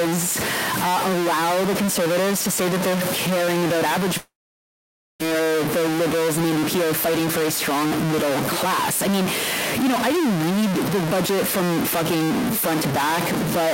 does uh, allow the conservatives to say that they're caring about average where the liberals and the NDP are fighting for a strong middle class. I mean, you know, I didn't read the budget from fucking front to back, but